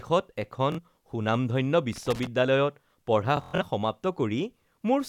এখন সুনামধন্য বিশ্ববিদ্যালয়ত পঢ়া-শুনা সমাপ্ত কৰি মোৰ